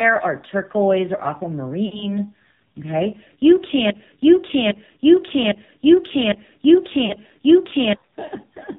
wear are turquoise or aquamarine. Okay. can,